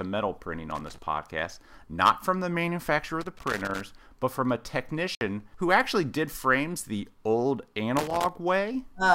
to metal printing on this podcast, not from the manufacturer of the printers, but from a technician who actually did frames the old analog way. Oh,